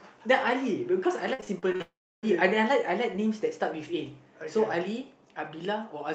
then Ali because I like simple names Ali and then I like I like names that start with A so Ali Abdillah or